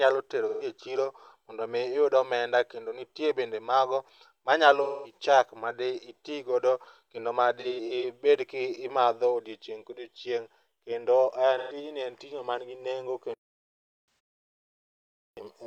inyalo terogi e chiro mondo iyud omenda kendo nitie bende mago manyalo chak madi iti godo kendo madi ibed ki imadho odiochieng ka odiocineg. Kendo tijnki en tijno manigi nengo kendo